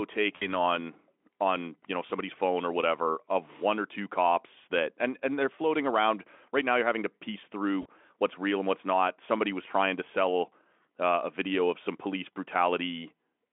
taken on on you know somebody's phone or whatever of one or two cops that and and they're floating around right now you're having to piece through what's real and what's not somebody was trying to sell uh, a video of some police brutality